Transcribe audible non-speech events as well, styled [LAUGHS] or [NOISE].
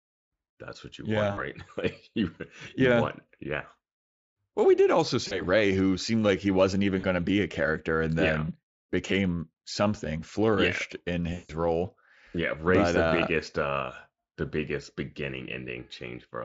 that's what you yeah. right? [LAUGHS] like you, you yeah. want, yeah. Well, we did also say Ray, who seemed like he wasn't even going to be a character, and then yeah. became something, flourished yeah. in his role. Yeah, Ray's but, the uh, biggest, uh, the biggest beginning ending change for